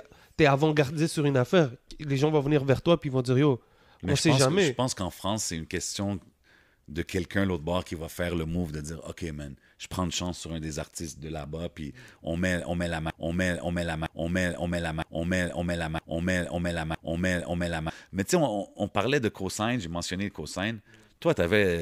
es, avant gardé sur une affaire, les gens vont venir vers toi puis ils vont dire yo je pense jamais. je pense qu'en France, c'est une question de quelqu'un l'autre bord qui va faire le move de dire OK man, je prends une chance sur un des artistes de là-bas puis on met on met la machine Mais tu sais on, parlait de cosine, j'ai mentionné le cosine. Toi t'avais,